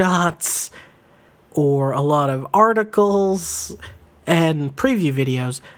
or a lot of articles and preview videos